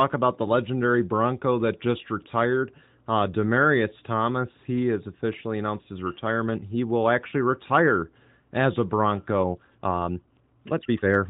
about the legendary Bronco that just retired. Uh, Demaryius Thomas, he has officially announced his retirement. He will actually retire as a Bronco. Um, let's be fair.